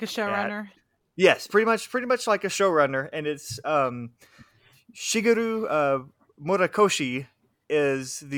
a showrunner. yes, pretty much, pretty much like a showrunner, and it's um, Shigeru uh, Murakoshi is the